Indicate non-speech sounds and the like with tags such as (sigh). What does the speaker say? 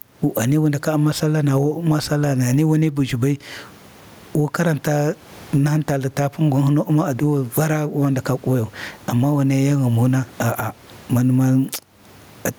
ghani wu ndaka U’ma Sallana wu U’mau sallana, ghani wani bu ʒhibai wu karanta nahin ta litapun gwan hinu U’ma addu’i Vara wa ndaka kuwayo, amma wuna yan ghumuna a’a munman (noise)